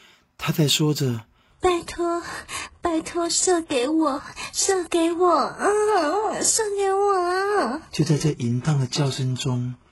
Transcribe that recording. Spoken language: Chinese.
他在说着：“拜托，拜托，射给我，射给我，嗯，射给我啊！」就在这淫荡的叫声中，